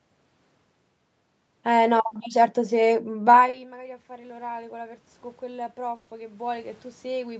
Eh no, vabbè, certo, se vai magari a fare l'orale con, la pers- con quel prof che vuole che tu segui, poi è